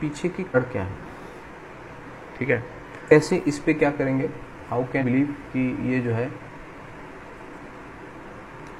पीछे की क्या है ठीक है कैसे इस पर क्या करेंगे हाउ कैन बिलीव कि ये जो है